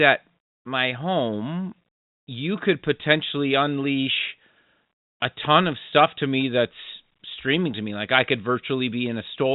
at my home, you could potentially unleash a ton of stuff to me that's streaming to me. Like I could virtually be in a store